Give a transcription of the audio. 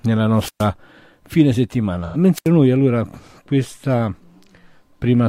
nella nostra fine settimana. Mentre noi allora questa prima